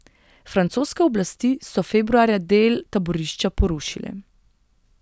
Francoske oblasti so februarja del taborišča porušile.